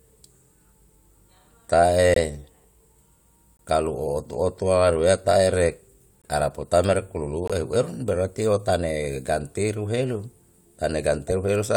ta'e kalu o otu otu ala ruetaerek araputa mere kululu ehu eru berarti o tane gantiru helu, tane gantiru helu sa